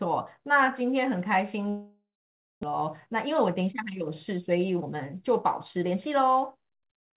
错。那今天很开心喽。那因为我等一下还有事，所以我们就保持联系喽。